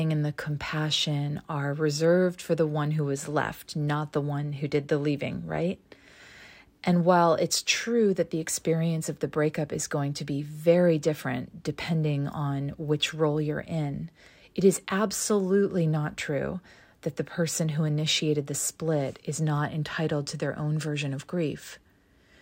and the compassion are reserved for the one who was left, not the one who did the leaving, right? And while it's true that the experience of the breakup is going to be very different depending on which role you're in, it is absolutely not true that the person who initiated the split is not entitled to their own version of grief.